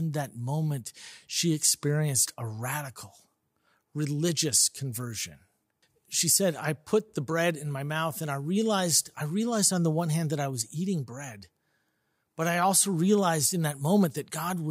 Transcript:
that moment, she experienced a radical religious conversion. She said, I put the bread in my mouth and I realized, I realized on the one hand that I was eating bread, but I also realized in that moment that God